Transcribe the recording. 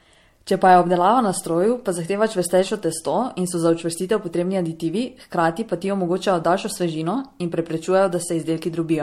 Če pa je obdelava na stroju, pa zahteva čvrstejše testo in so za učvrstitev potrebni aditivi, hkrati pa ti omogočajo daljšo svežino in preprečujejo, da se izdelki drobijo.